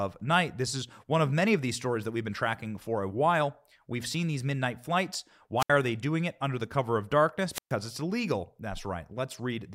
of night. This is one of many of these stories that we've been tracking for a while. We've seen these midnight flights. Why are they doing it under the cover of darkness? Because it's illegal. That's right. Let's read